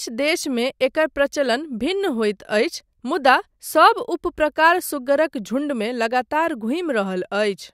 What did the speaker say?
देशमे एकर प्रचलन भिन्न होइत अछि मुदा सब उपप्रकार सुग्गरक झुण्डमे लगातार घूमि रहल अछि।